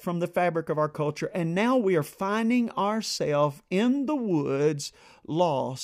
from the fabric of our culture. And now we are finding ourselves in the woods kids lost